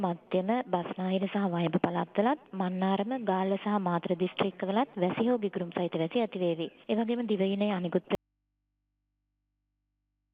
මධ්‍යම බස්නාහිර සහ වයඹ පළාත්වලත් මන්නාරම ගාල්ල සහ මාතර දිස්ත්‍රික්කවලත් වැසි හෝ ගිගුරුම් සහිත වැසි ඇතිවේවි. ඒ වගේම දිවයිනේ අනිකුත්